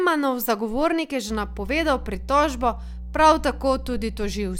Selmanov zagovornik je že napovedal pritožbo, prav tako tudi tožilstvo.